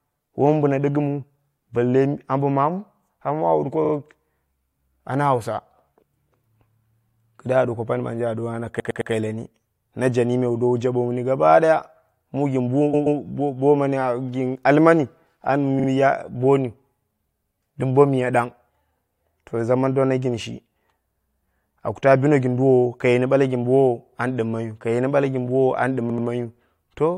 min biya diggimwu, balle ambo mamu? Dai au duko ana hausa. Kida duko pani me banje a kaileni najan me wu dow jabe wuni gaɓa ɗaya mu gin bo mani, ali mani, and ye boniu dum bo miya ɗang, to zaman dona gin shi, aku ta bino gin duwowa kai yini ɓala gin bowo wan dimmaiyu, kai yini ɓala gin bowo wan ɗimmaiyu, to